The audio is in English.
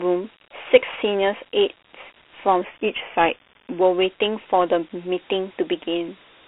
room six seniors aides from each side were waiting for the meeting to begin